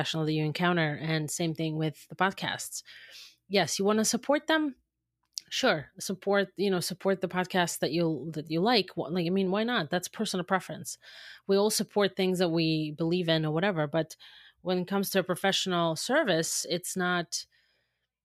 that you encounter and same thing with the podcasts yes you want to support them sure support you know support the podcast that you that you like like i mean why not that's personal preference we all support things that we believe in or whatever but when it comes to a professional service it's not